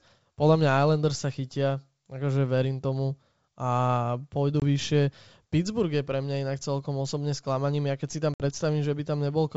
podľa mňa Islanders sa chytia, akože verím tomu a pôjdu vyššie. Pittsburgh je pre mňa inak celkom osobne sklamaním. Ja keď si tam predstavím, že by tam nebol